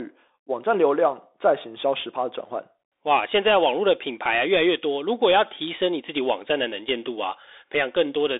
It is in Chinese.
率，网站流量再行销十趴的转换。哇，现在网络的品牌啊越来越多。如果要提升你自己网站的能见度啊，培养更多的